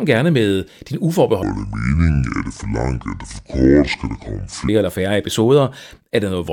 gerne med din uforbeholdende mening. Er det for langt? Er det for kort? Skal der komme flere eller færre episoder? Er der noget